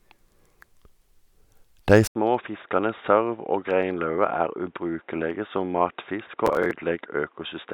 Dei små fiskane sørv og regnlaue er ubrukelege som matfisk og øydelegg økosystemet.